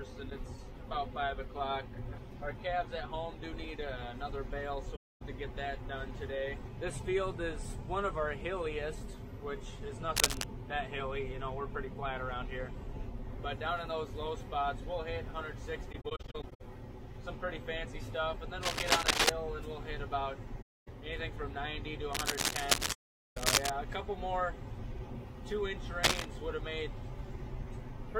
and it's about five o'clock. Our calves at home do need uh, another bale, so have to get that done today. This field is one of our hilliest, which is nothing that hilly. You know, we're pretty flat around here. But down in those low spots, we'll hit 160 bushel, some pretty fancy stuff, and then we'll get on a hill and we'll hit about anything from 90 to 110. So yeah, a couple more two inch rains would have made pretty